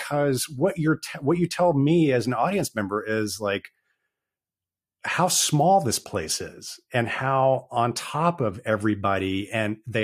because what you're what you tell me as an audience member is like how small this place is and how on top of everybody and they